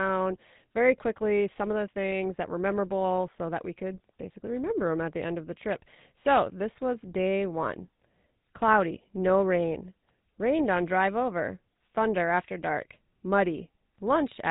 down very quickly some of the things that were memorable so that we could basically remember them at the end of the trip. So this was day one cloudy, no rain, rained on drive over, thunder after dark, muddy, lunch